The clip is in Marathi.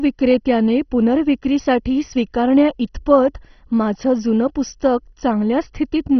विक्रेत्याने पुनर्विक्रीसाठी स्वीकारण्याइतपत माझं जुनं पुस्तक चांगल्या स्थितीत